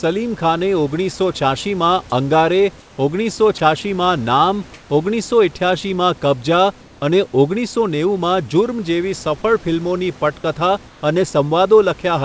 સલીમ ખાને ઓગણીસસો છ્યાશીમાં 'અંગારે', ઓગણીસસો છ્યાશીમાં 'નામ', ઓગણીસસો ઈઠ્યાશીમાં 'કબ્ઝા' અને ઓગણીસસો નેવુંમાં 'ઝુર્મ' જેવી સફળ ફિલ્મોની પટકથા અને સંવાદો લખ્યા